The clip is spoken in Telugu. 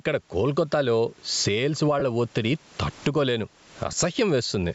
ఇక్కడ కోల్కతాలో సేల్స్ వాళ్ళ ఒత్తిడి తట్టుకోలేను. అసహ్యం వేస్తుంది.